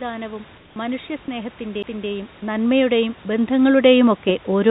കരൾദാനവും മനുഷ്യസ്നേഹത്തിൻറെയും നന്മയുടെയും ബന്ധങ്ങളുടെയുമൊക്കെ ഓരോ